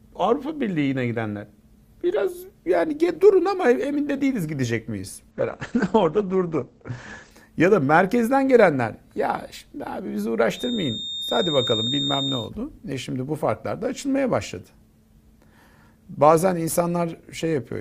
Avrupa Birliği'ne gidenler biraz yani durun ama emin de değiliz gidecek miyiz falan. Orada durdu. ya da merkezden gelenler ya şimdi abi bizi uğraştırmayın. Hadi bakalım bilmem ne oldu. E şimdi bu farklar da açılmaya başladı. Bazen insanlar şey yapıyor